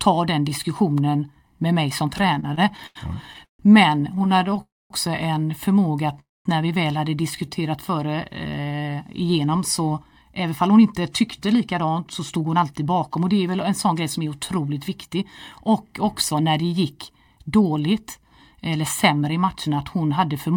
ta den diskussionen med mig som tränare. Mm. Men hon hade också en förmåga att när vi väl hade diskuterat före eh, igenom så även om hon inte tyckte likadant så stod hon alltid bakom och det är väl en sån grej som är otroligt viktig. Och också när det gick dåligt eller sämre i matcherna att hon hade